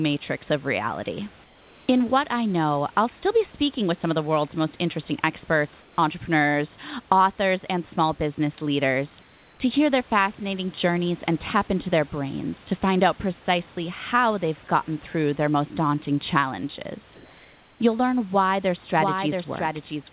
matrix of reality. In what I know, I'll still be speaking with some of the world's most interesting experts, entrepreneurs, authors, and small business leaders to hear their fascinating journeys and tap into their brains to find out precisely how they've gotten through their most daunting challenges. You'll learn why their strategies worked and